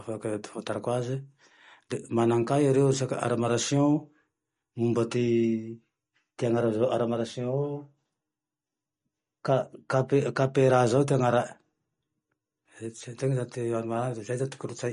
ahafantarako aze, le mana ka ereo resaky ara marisiô momba ty, ty anara zao ara marsiô ao kepera zao ty anarany